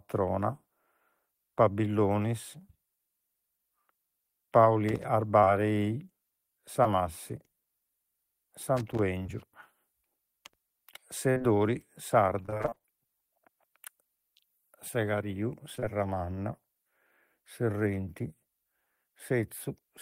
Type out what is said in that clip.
Lunamatrona Pabillonis Pauli Arbarei Samassi Santu 'Èngiu Seddori Sardara Segariu Serramanna Serrenti Setzu